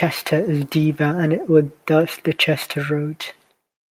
Chester is "Deva" and it was thus 'The Chester Road'.